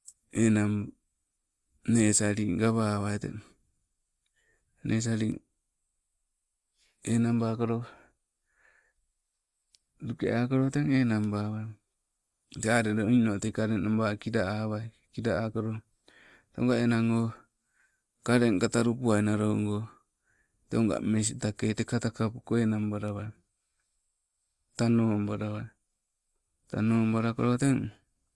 Enang nesali gawawaii e nesali enang bakollo luke akolo teng enanbawai, tee alele niino tee kaleng naba kila awai, kila akolo te gaa enang o, kaleng kata lupuai nalogo, te gaa mes takei tekaa takapuko enang balawai, tan obalawai tanno balakolo teng.